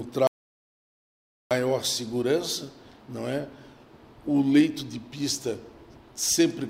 um tráfego maior segurança, não é? O leito de pista sempre